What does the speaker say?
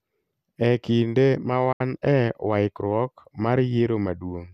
E kinde ma wan e waikruok mar yiero maduong',